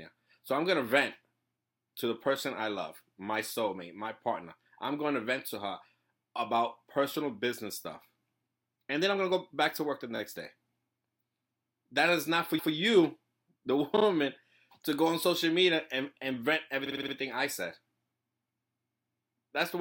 So I'm going to vent to the person I love, my soulmate, my partner. I'm going to vent to her about personal business stuff. And then I'm going to go back to work the next day. That is not for you, the woman, to go on social media and, and vent everything I said. That's the